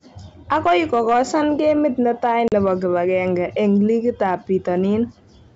Akoi ko kosan gemit netai nebo kibagenge eng ligit ab bitonin